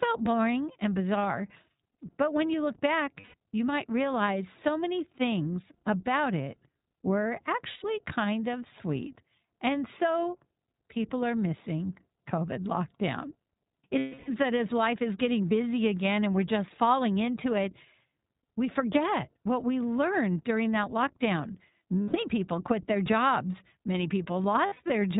felt boring and bizarre. But when you look back, you might realize so many things about it were actually kind of sweet. And so people are missing COVID lockdown. It that as life is getting busy again and we're just falling into it, we forget what we learned during that lockdown. Many people quit their jobs. Many people lost their